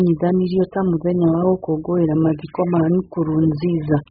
wamenyithanirio ta mũthenya wa gũkũngũĩra mathiko ma Nkurunziza.